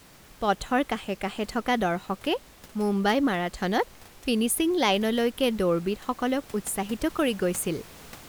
পথৰ কাষে কাষে থকা দৰ্শকে মুম্বাই মাৰাথনত ফিনিচিং লাইনলৈকে দৌৰবিদসকলক উৎসাহিত কৰি গৈছিল।